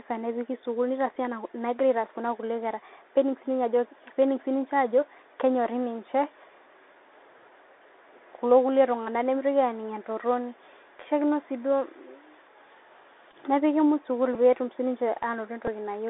nepiki sukul neitaasai anaa enigirai aitas kuna kulie kera pening sii ninche ajo kenyorii ninche kulo kulue tung'ana nemutoki aning' entoroni. Kishaikiino sii duo nepiki muj sukul petum sii ninche anoto entoki nayeu